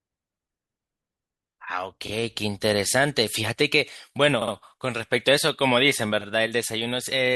Ah, ok, qué interesante. Fíjate que, bueno, con respecto a eso, como dicen, ¿verdad? El desayuno es, es